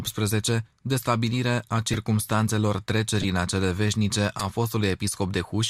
2018 de stabilire a circumstanțelor trecerii la cele veșnice a fostului episcop de Huși,